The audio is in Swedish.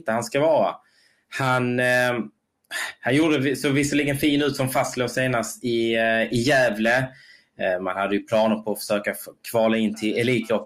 han ska vara. Han, eh, han gjorde så visserligen fin ut som fastlås senast i, i Gävle. Eh, man hade ju planer på att försöka kvala in till Elitloppet